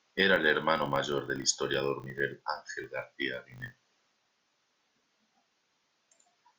Era el hermano mayor del historiador Miguel Ángel García Guinea.